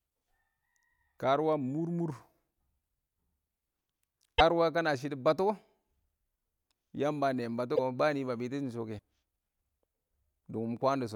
karʊwa ɪng mʊrmʊr, karʊwa kana shɪ dɪ, batɔ Yamba a neem batɔ kɔ nana banɪ ba bɪtɪshɪm shɔkɛ, dʊngʊm kwaa dɪ